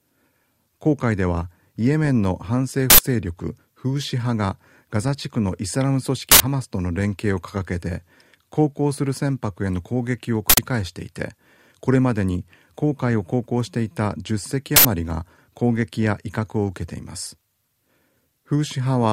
航海ではイエメンの反政府勢力フーシ派がガザ地区のイスラム組織ハマスとの連携を掲げて航行する船舶への攻撃を繰り返していてこれまでに航海を航行していた10隻余りが攻撃や威嚇を受けています風刺派は